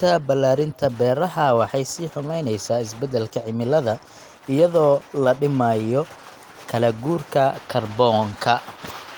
balaarinta beeraha waxay sii xumaynaysaa isbeddelka cimilada iyadoo la dhimayo kala-guurka kaarboonka.